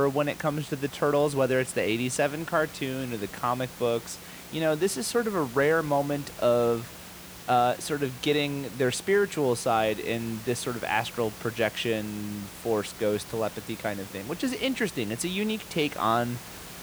when it comes to the turtles whether it's the 87 cartoon or the comic books. You know, this is sort of a rare moment of uh, sort of getting their spiritual side in this sort of astral projection, force, ghost, telepathy kind of thing, which is interesting. It's a unique take on